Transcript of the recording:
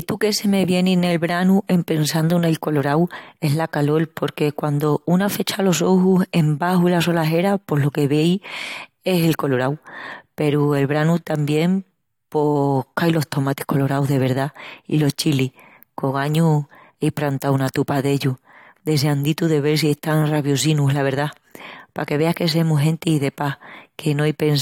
que se me vieni nel branu en pensandu nel colorau es la calol porque quandu una afecha los ojus embaxu la solajera pos lo que vei es el colorau. Peru el branu tamién pos cai los tomatis coloraus de verdá i los chilis, qu'ogañu ei prantau una tupa d'ellus. Deseanditu de vel si están raviosinus, la verdá. Paque veas que semus genti de pas que no ei